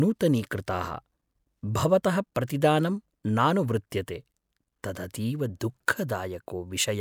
नूतनीकृताः, भवतः प्रतिदानम् नानुवृत्यते, तदतीव दुःखदायको विषयः।